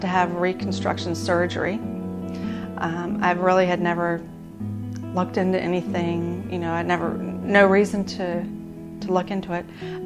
to have reconstruction surgery. Um, I really had never looked into anything, you know, I never, no reason to, to look into it.